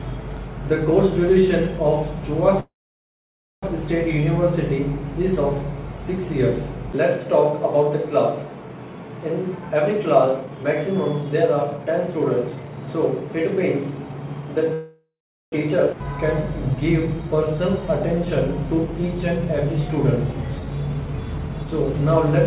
the course duration of Chuvash State University is of 6 years. Let's talk about the class. In every class, maximum there are 10 students. So it means the teachers can give personal attention to each and every student. So now let's